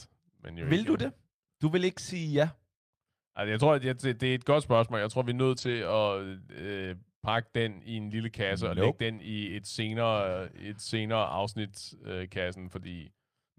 Men jo Vil ikke, du det? Du vil ikke sige ja? Altså, jeg tror, at jeg, det er et godt spørgsmål. Jeg tror, vi er nødt til at øh, pakke den i en lille kasse og lægge den i et senere, et senere afsnit øh, kassen, fordi...